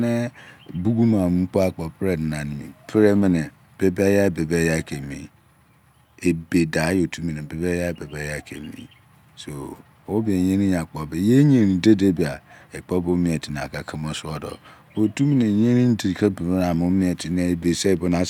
kini, buguma o mu kpo, o kpo pere mana nimi. Pere mini bi be yai bibe yai ki emi. Ebe da yi otu bibe yai bibe yai ki emi. So, wo be yeri yi kpo be, ye yeri de bia, e kpo bo mien timi aki kimi osuo do., bo otu mini yerin dii ki bibi ni, a mo mien timi, yan, e bo a